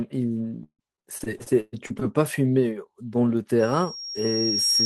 il, c'est, c'est, tu peux pas fumer dans le terrain et, c'est,